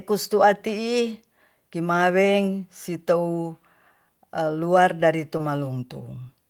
tuatii kimaweng sitou luar dari tumaluntung